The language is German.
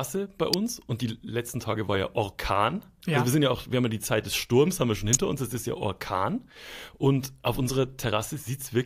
Terrasse bei uns und die letzten Tage war ja Orkan. Also ja. Also wir sind ja auch, wir haben ja die Zeit des Sturms, haben wir schon hinter uns, es ist ja Orkan. Und auf unserer Terrasse sieht's